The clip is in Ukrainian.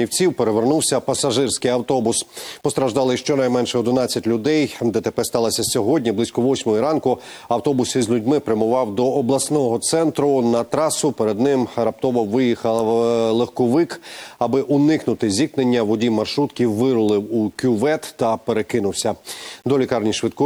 Чернівців, перевернувся пасажирський автобус. Постраждали щонайменше 11 людей. ДТП сталося сьогодні, близько 8 ранку. Автобус із людьми прямував до обласного центру на трасу. Перед ним раптово виїхав е, легковик. Аби уникнути зіткнення, водій маршрутки вирулив у кювет та перекинувся. До лікарні швидкої